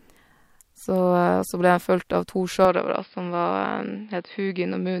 så Og så ble dem fulgt av to sjørøvere som var het Hugin og Munin.